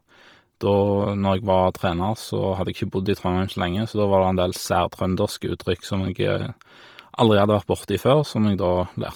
da, når jeg var trener, så hadde jeg ikke bodd i Trondheim så lenge, så da var der en der særtrønderske uttrykk som jeg aldri hadde vært borti før, som jeg da